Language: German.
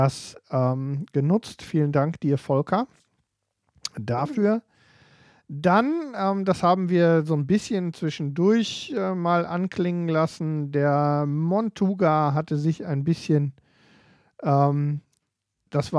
das ähm, genutzt. Vielen Dank dir, Volker, dafür. Dann, ähm, das haben wir so ein bisschen zwischendurch äh, mal anklingen lassen, der Montuga hatte sich ein bisschen, ähm, das